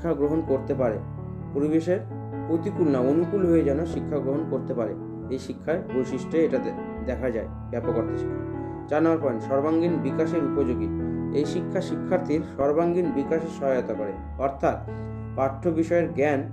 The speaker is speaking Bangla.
গ্রহণ করতে পারে পরিবেশের প্রতিকূল না অনুকূল হয়ে যেন শিক্ষা গ্রহণ করতে পারে এই শিক্ষার বৈশিষ্ট্যে এটা দেখা যায় ব্যাপক অর্থে শিক্ষা চার নম্বর পয়েন্ট সর্বাঙ্গীন বিকাশের উপযোগী এই শিক্ষা শিক্ষার্থীর সর্বাঙ্গীন বিকাশে সহায়তা করে অর্থাৎ পাঠ্য বিষয়ের জ্ঞান